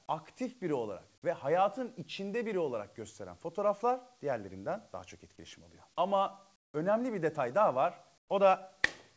aktif biri olarak ve hayatın içinde biri olarak gösteren fotoğraflar diğerlerinden daha çok etkileşim alıyor. Ama önemli bir detay daha var. O da